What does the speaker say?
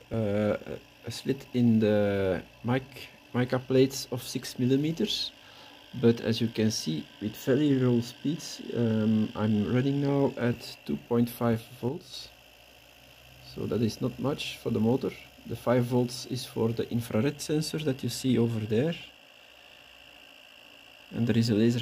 uh, a slit in the mic mica plates of 6 millimeters, but as you can see with very low speeds um, I'm running now at 2.5 volts. So that is not much for the motor. The 5 volts is for the infrared sensor that you see over there. And there is a laser